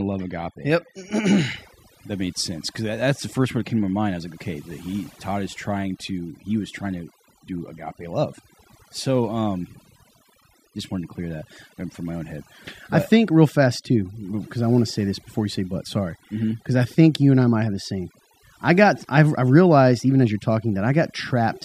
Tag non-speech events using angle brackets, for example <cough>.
to love agape. Yep. <clears throat> that made sense because that, that's the first word that came to my mind. I was like, okay, that he Todd is trying to he was trying to do agape love. So um, just wanted to clear that from my own head. But, I think real fast too because I want to say this before you say but. Sorry, because mm-hmm. I think you and I might have the same. I got I've, I realized even as you're talking that I got trapped